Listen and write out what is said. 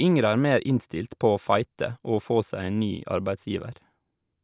yngre er mer innstilt på å fighte og få seg en ny arbeidsgiver.